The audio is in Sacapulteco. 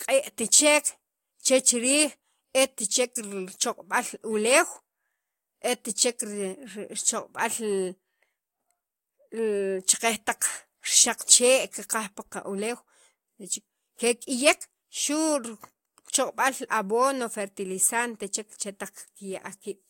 kikiq'i't chek che chi riij et chek richoq'b'al li uleew et chek richoq'b'al li li cheqej taq xaq chee' kiqaj pi taq qauleew chi kek'iyek xu' choq'b'al abono fertilizante chek chetaq kikya'al kiib'